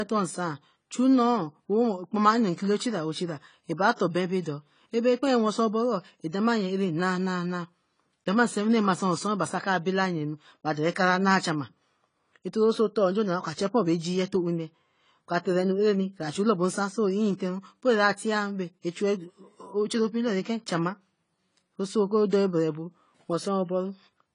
don sir chu nnoo kpema nne kele ochira ochira aba otor ben bodo beben kpari wenso oboru ah damayen arari nai nai nai dama nsewine wasoru osuun bae ka bina nenu a chu anai chama. O toro so tor yo oka chepur, epur to geye ton une. Kara terenu arani kra chu lobo nsan so iriten e chuwe ochoropin laru eken chama so so oku rederebo, wesonruboru.